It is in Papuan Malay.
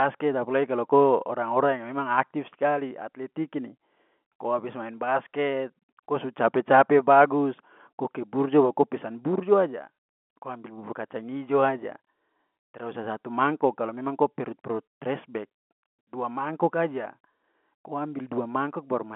basket apalagi kalo ko orang-orang yang memang aktif skali, atletik ini, ko habis main basket ko su cape-cape bagus ko ke burjo baru ko pesan burjo aja, ko ambil bubur kacang ijo aja, tra usah satu mangkok kalau memang ko perut-perut trash bag, dua mangkok aja. Ko ambil dua mangkok baru